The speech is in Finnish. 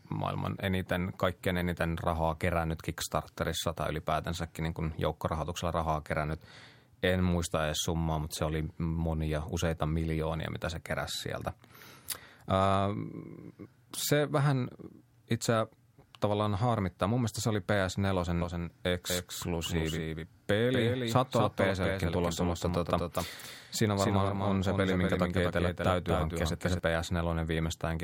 maailman eniten, kaikkein eniten rahaa kerännyt Kickstarterissa tai ylipäätänsäkin niin joukkorahoituksella rahaa kerännyt. En muista edes summaa, mutta se oli monia, useita miljoonia, mitä se keräsi sieltä. Öö, se vähän itse tavallaan harmittaa. Mun mielestä se oli PS4 eksklusiivi peli. Saattoi olla PCllekin tulossa, mutta tota, siinä varmaan on se peli, minkä takia itselle täytyy hankkia sitten se PS4 viimeistäänkin,